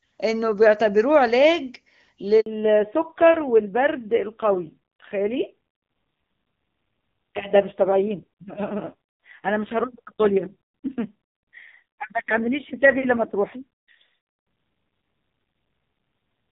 انه بيعتبروه علاج للسكر والبرد القوي تخيلي آه، ده مش طبيعيين انا مش هروح منغوليا ما تعمليش حسابي لما تروحي